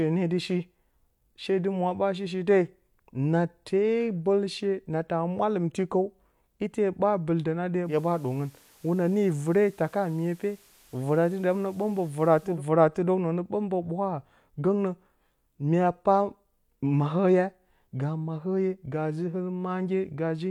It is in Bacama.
nee dɨ shi, she dɨ mwa ɓas shi shite, nate bəlshe naa ta a ma lɨmti kəwi. ite ɓa a bɨldə adɨ hye bəlshe hye ɓaa ɗwongərə, wuna nii vɨre taka miye pee, vɨratt dam nə ɓəmbə vɨratɨ dəwnə nə ɓəmbə, ɓwaa gəngnə, myaa pa maahorye, ga maahorye ga zɨɨl mandye ga zɨ